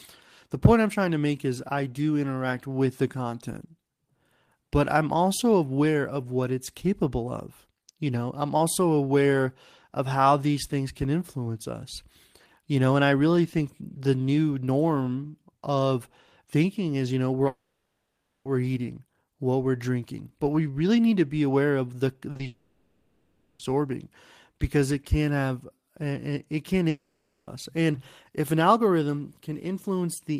The point I'm trying to make is I do interact with the content, but I'm also aware of what it's capable of. You know, I'm also aware of how these things can influence us. You know, and I really think the new norm of thinking is, you know, we're we're eating, what we're drinking, but we really need to be aware of the the absorbing because it can have it can us. And if an algorithm can influence the